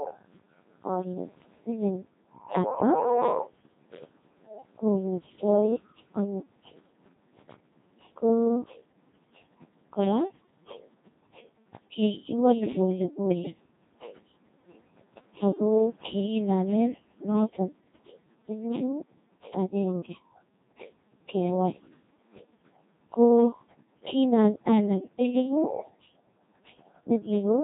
ale siling ata koburto ano